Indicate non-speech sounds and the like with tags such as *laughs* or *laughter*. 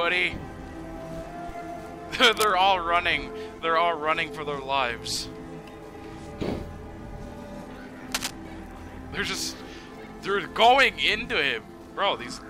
Woody! *laughs* They're all running. They're all running for their lives. They're just... They're going into him. Bro, these